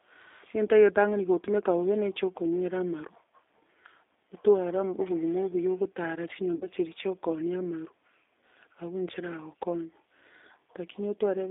Egento egetang'ani gogotumeka bobe nechia okonywera amarwa, otware ama- obogima obuya ogotara chinyomba chiria chia okoonia amarwa, abwo nchirakokonya, lakini otware